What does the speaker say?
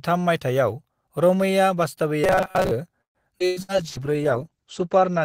मायथाइयाव रमैया वास्तवैया आरो 2014 आव सुपार